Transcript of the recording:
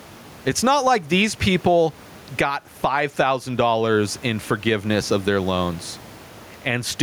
It's not like these people got $5,000 in forgiveness of their loans and